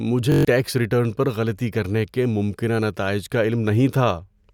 مجھے tax return پر غلطی کرنے کے ممکنہ نتائج کا علم نہیں تھا۔